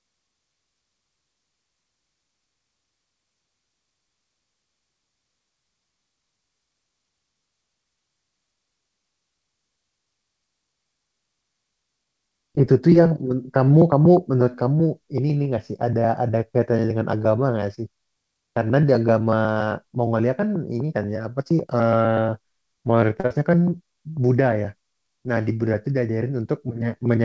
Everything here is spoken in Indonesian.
Itu tuh yang men- kamu kamu menurut kamu ini ini nggak sih ada ada kaitannya dengan agama nggak sih? Karena di agama Mongolia kan ini kan ya apa sih eh mayoritasnya kan Buddha ya. Nah di Buddha itu diajarin untuk menya-